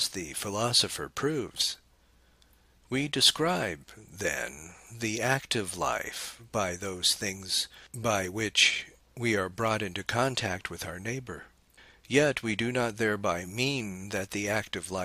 the philosopher proves. We describe, then, the active life by those things by which we are brought into contact with our neighbor. Yet we do not thereby mean that the active